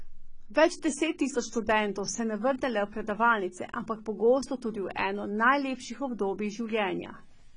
Več deset tisoč študentov se ne vrne le v predavalnice, ampak pogosto tudi v eno najlepših obdobij življenja.